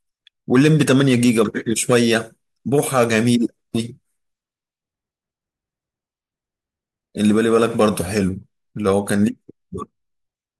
والليمبي 8 جيجا برضه شويه بوحه جميل قوي. اللي بالي بالك برضه حلو اللي هو كان ليه